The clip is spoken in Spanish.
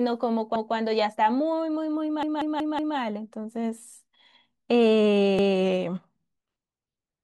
sino como cuando ya está muy, muy, muy mal, entonces... Eh,